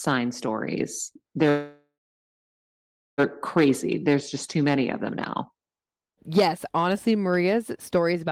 sign stories. They're crazy. There's just too many of them now. Yes, honestly, Maria's stories about